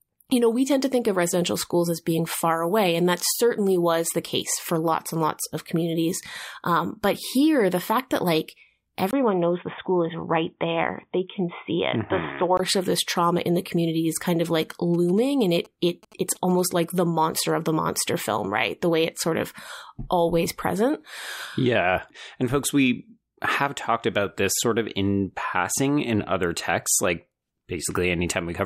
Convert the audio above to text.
you know, we tend to think of residential schools as being far away, and that certainly was the case for lots and lots of communities. Um, but here, the fact that like everyone knows the school is right there, they can see it. Mm-hmm. The source of this trauma in the community is kind of like looming, and it it it's almost like the monster of the monster film, right? The way it's sort of always present. Yeah, and folks, we have talked about this sort of in passing in other texts, like basically anytime we cover